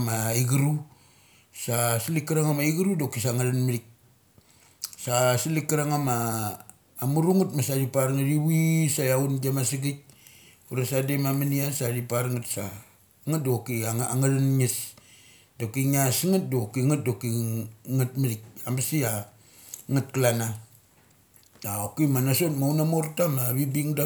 ama aiguru. Sa salik karan gama ai guru oki sa nga thun math sa salik karang ama muru ngeth masa thi par ngeth ivi sa achiaung ma a sagik da sade ma munis sa thi parngeth sa ngeth du choki ang a, angangathun ngis. Dok nias ngeth doki ngeth doki ngeth mathik. Am bes ia ngeth kalan an na da choki na sot auna morta ma vibing da